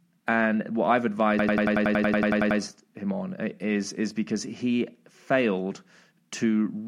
and what I've advised him on is is because he failed to